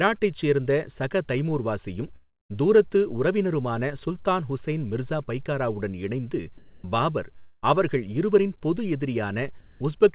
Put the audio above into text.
ஹெராட்டைச் சேர்ந்த சக தைமூர் வாசியும் தூரத்து உறவினருமான சுல்தான் ஹுசைன் மிர்சா பைகாராவுடன் இணைந்து பாபர், அவர்கள் இருவரின் பொது எதிரியான உஸ்பெக்